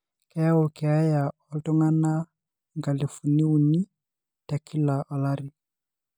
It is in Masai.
keyaau keeya oltungana inkalifuni uni tekila olari.